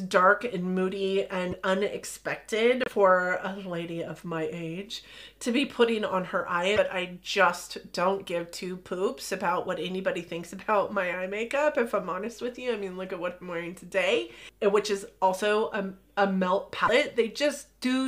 dark and moody and unexpected for a lady of my age to be putting on her eyes, but I just don't give two poops about what anybody thinks about my eye makeup, if I'm honest with you. I mean, look at what I'm wearing today, which is also a, a melt palette. They just do